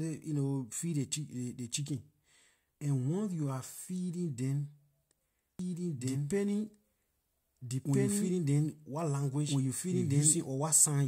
it ehn you know feed ley chicken and once you are feeding them, depending when you feeding them what language you using or what sign